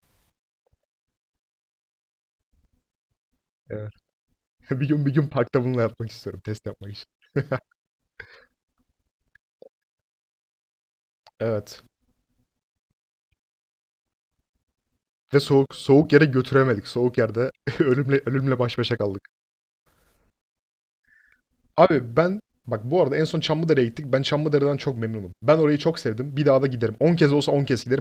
evet. Bir gün bir gün parkta bununla yapmak istiyorum. Test yapmak için. Evet. Ve soğuk soğuk yere götüremedik. Soğuk yerde ölümle ölümle baş başa kaldık. Abi ben bak bu arada en son Çamlıdere'ye gittik. Ben Çamlıdere'den çok memnunum. Ben orayı çok sevdim. Bir daha da giderim. 10 kez olsa 10 kez giderim.